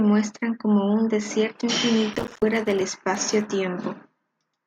muestran como un desierto infinito fuera del Espacio-tiempo.